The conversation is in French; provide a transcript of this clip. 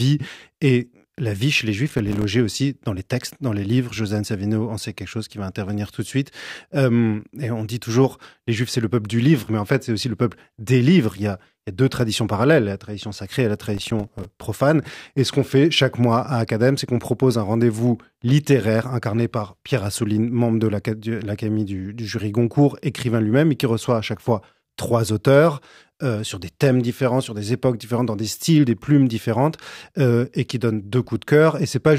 vie et la vie chez les juifs, elle est logée aussi dans les textes, dans les livres. Josiane Savino en sait quelque chose qui va intervenir tout de suite. Euh, et on dit toujours, les juifs, c'est le peuple du livre, mais en fait, c'est aussi le peuple des livres. Il y a, il y a deux traditions parallèles, la tradition sacrée et la tradition euh, profane. Et ce qu'on fait chaque mois à Academ, c'est qu'on propose un rendez-vous littéraire incarné par Pierre Assouline, membre de l'Académie du, jury Goncourt, écrivain lui-même, et qui reçoit à chaque fois trois auteurs. Euh, sur des thèmes différents, sur des époques différentes, dans des styles, des plumes différentes, euh, et qui donnent deux coups de cœur. Et c'est pas